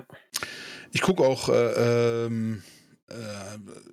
Ich gucke auch äh, ähm, äh,